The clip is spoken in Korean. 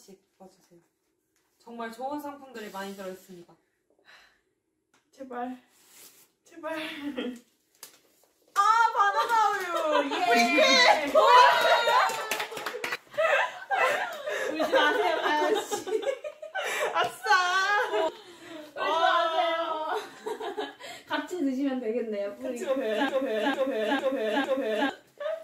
뽑아주세요. 정말 좋은 상품들이 많이 들어있습니다. 제발. 제발. 아 바나나 우유. 예. 어, 예. 뭐? 울지 마세요 가연 아, 씨. 아싸. 울지 마세요. 같이 드시면 되겠네요. 같 뿌리를.